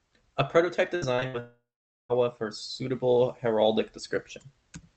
A prototype design was Ottawa for suitable heraldic description.